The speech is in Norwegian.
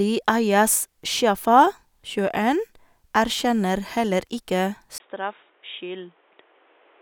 Ayaz Shafa (21) erkjenner heller ikke straffskyld.